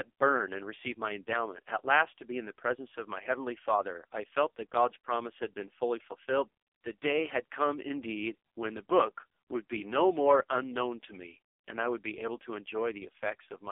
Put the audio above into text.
at Bern and received my endowment. At last, to be in the presence of my Heavenly Father, I felt that God's promise had been fully fulfilled. The day had come indeed when the book would be no more unknown to me, and I would be able to enjoy the effects of my